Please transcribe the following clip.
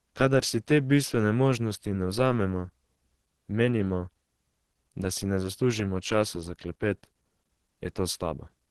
Kadar si te bistvene možnosti ne vzamemo, menimo, da si ne zaslužimo časa za klepet, je to slabo.